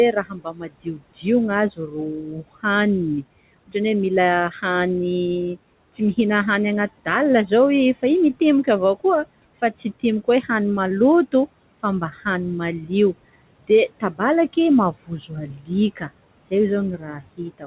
raha mba madiodio gn'azy rô haniny, ohatran' ny hoe mila hany tsy mihina hany agnaty dalle zao i fa i mitimiky avao koa, fa tsy hitimiky hoe hany maloto fa mba hany malio, de tabalaky mavozo alika, zay zao gny raha hitako.